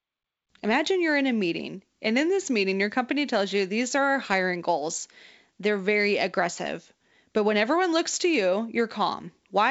Imagine you're in a meeting, and in this meeting, your company tells you these are our hiring goals. They're very aggressive. But when everyone looks to you, you're calm. Why?